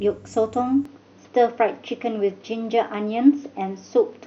yolk sotong Stir Fried Chicken With Ginger Onions and Soup